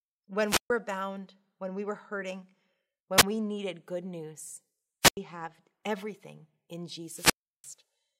When were bound, when we were hurting, when we needed good news, have everything in Jesus